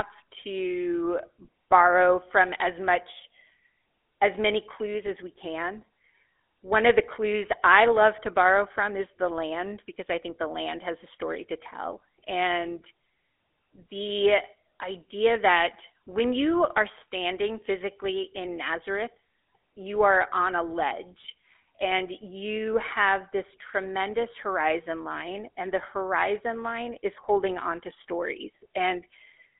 to borrow from as much, as many clues as we can. One of the clues I love to borrow from is the land, because I think the land has a story to tell. And the idea that when you are standing physically in Nazareth, you are on a ledge and you have this tremendous horizon line, and the horizon line is holding on to stories. And